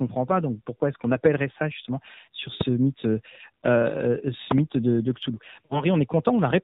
comprend pas. Donc, pourquoi est-ce qu'on appellerait ça justement sur ce mythe, ce mythe de, Cthulhu Henri, on est content. On a